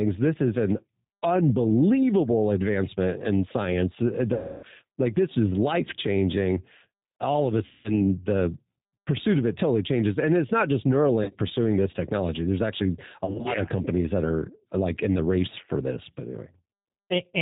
things. This is an unbelievable advancement in science. Like, like this is life changing. All of a sudden, the pursuit of it totally changes. And it's not just Neuralink pursuing this technology. There's actually a lot yeah. of companies that are like in the race for this. But anyway, and